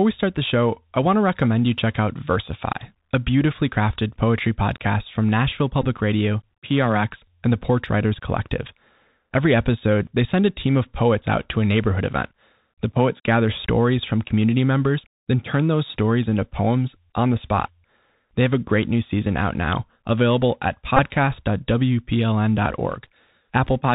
we start the show, I want to recommend you check out Versify, a beautifully crafted poetry podcast from Nashville Public Radio, PRX, and the Porch Writers Collective. Every episode, they send a team of poets out to a neighborhood event. The poets gather stories from community members, then turn those stories into poems on the spot. They have a great new season out now, available at podcast.wpln.org, Apple